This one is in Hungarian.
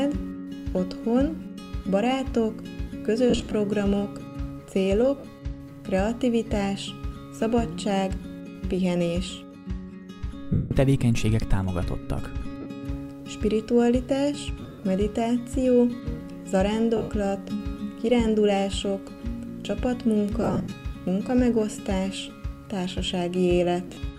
otthon, barátok, közös programok, célok, kreativitás, szabadság, pihenés. tevékenységek támogatottak? Spiritualitás, meditáció, zarándoklat, kirándulások, csapatmunka, munkamegosztás, társasági élet.